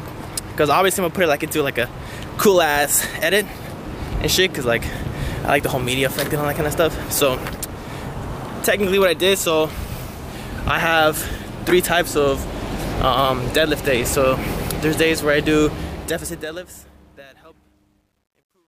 because obviously I'm gonna put it like into like a cool ass edit and shit because like I like the whole media effect and all that kind of stuff. So technically what I did, so I have three types of um, deadlift days. So there's days where I do deficit deadlifts that help improve